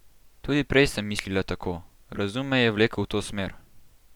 Tudi prej sem mislila tako, razum me je vlekel v to smer.